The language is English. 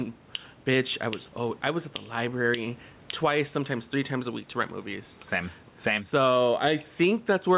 And bitch, I was oh, I was at the library twice, sometimes three times a week to rent movies. Same, same. So I think that's where